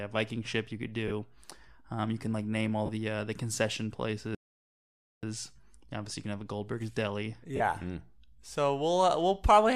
Viking ship you could do. Um, you can like name all the uh, the concession places. Obviously, you can have a Goldberg's Deli. Yeah. Mm. So we'll uh, we'll probably